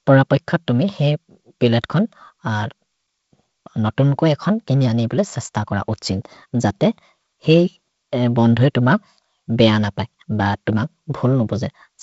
पर पेखर् तुमि हेइ पिलेत् खोन् नतोन् को एखोन् केन्यनि बिले सस्त कोर ओछिन्। जते हेइ बोन्धोइ तुम बेअन पै। भ तुम भोल्नु बोजे।